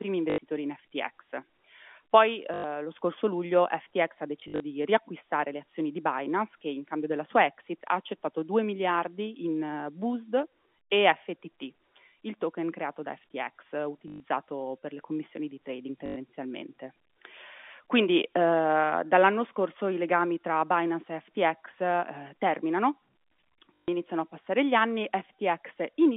primi investitori in FTX. Poi eh, lo scorso luglio FTX ha deciso di riacquistare le azioni di Binance che in cambio della sua exit ha accettato 2 miliardi in uh, Boost e FTT, il token creato da FTX, utilizzato per le commissioni di trading tendenzialmente. Quindi eh, dall'anno scorso i legami tra Binance e FTX eh, terminano, quindi iniziano a passare gli anni, FTX